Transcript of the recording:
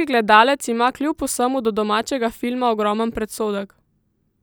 gledalec ima kljub vsemu do domačega filma ogromen predsodek.